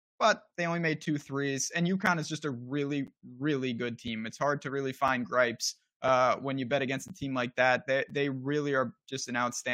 but they only made two threes. And UConn is just a really, really good team. It's hard to really find gripes uh, when you bet against a team like that. They they really are just an outstanding